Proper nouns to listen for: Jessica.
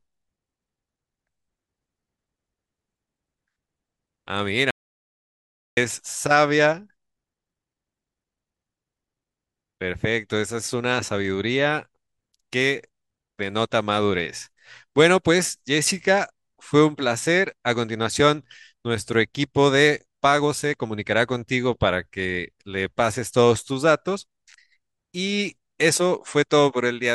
Ah, mira, es sabia. Perfecto, esa es una sabiduría que denota madurez. Bueno, pues Jessica, fue un placer. A continuación, nuestro equipo de pago se comunicará contigo para que le pases todos tus datos. Y eso fue todo por el día